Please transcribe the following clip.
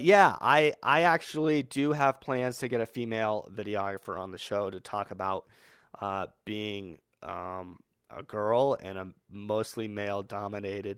yeah, I I actually do have plans to get a female videographer on the show to talk about uh, being um, a girl in a mostly male dominated